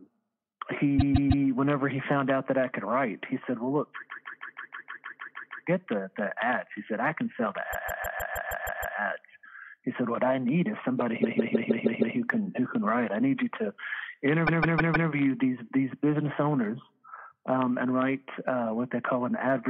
he, whenever he found out that I could write, he said, "Well, look, forget the the ads." He said, "I can sell the ads." He said, "What I need is somebody who can who can write. I need you to interview these these business owners um, and write uh, what they call an